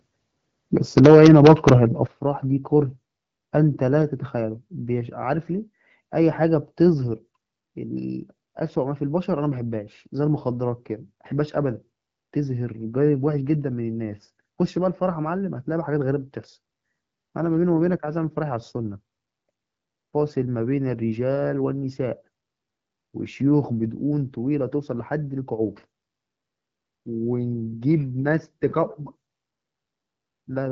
بس اللي هو ايه انا بكره الافراح دي كره انت لا تتخيله بيش... عارف ليه اي حاجه بتظهر ال- اسوأ ما في البشر انا ما بحبهاش زي المخدرات كده ما بحبهاش ابدا تظهر جانب وحش جدا من الناس خش بقى الفرح يا معلم هتلاقي بقى حاجات غريبه بتحصل انا ما بيني وما بينك عايز اعمل فرح على السنه فاصل ما بين الرجال والنساء وشيوخ بدقون طويله توصل لحد الكعوب ونجيب ناس تقوم لا